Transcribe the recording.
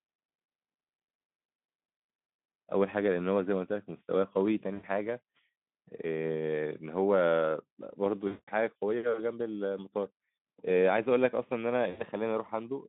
اول حاجه لان هو زي ما قلت لك مستواه قوي تاني حاجه إيه ان هو برضو حاجه قويه جنب المطار إيه عايز اقول لك اصلا ان انا ايه خلاني اروح عنده